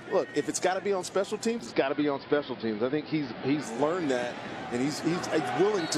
look, if it's got to be on special teams, it's got to be on special teams. I think he's he's learned that, and he's he's, willing to